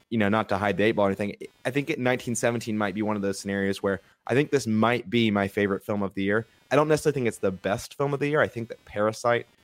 you know, not to hide the eight ball or anything, I think 1917 might be one of those scenarios where I think this might be my favorite film of the year. I don't necessarily think it's the best film of the year. I think that Parasite